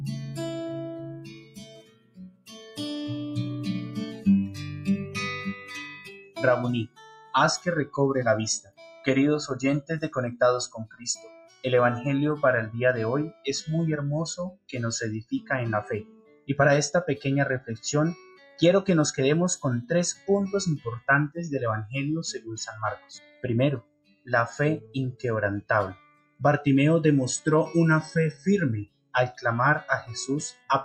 Rabuní, haz que recobre la vista. Queridos oyentes de Conectados con Cristo, el Evangelio para el día de hoy es muy hermoso que nos edifica en la fe. Y para esta pequeña reflexión quiero que nos quedemos con tres puntos importantes del Evangelio según San Marcos. Primero, la fe inquebrantable. Bartimeo demostró una fe firme al clamar a Jesús a